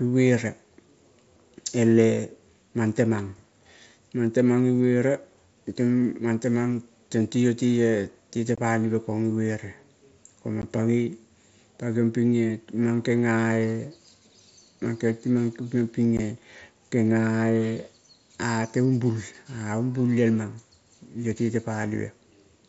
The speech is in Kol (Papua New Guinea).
buere el-e mang temang, mang temang ibure tong tiyo te-e tepalive kong i buere mang pagoi geong ping e mang kenga e a te umbul an umbul liel mang yo tete palive